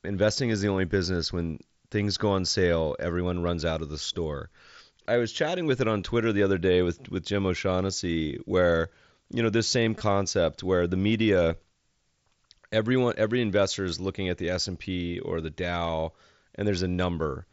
investing is the only business when things go on sale, everyone runs out of the store. I was chatting with it on Twitter the other day with, with Jim O'Shaughnessy, where, you know, this same concept where the media everyone every investor is looking at the S&P or the Dow and there's a number